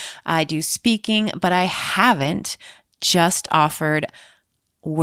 I do speaking, but I haven't just offered